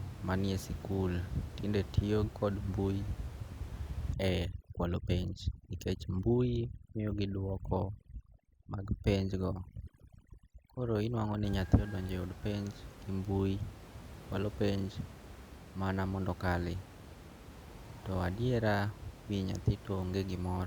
manie sikul tinde tiyo kod mbui e kwalo penj nikech mbui miyogi dwoko mag penjgo, koro inwago'ni nyathi odonje od penj gi mbuyi , kwalo penj mana mondo okali, to adiera wi nyathi to ong'e gimoro,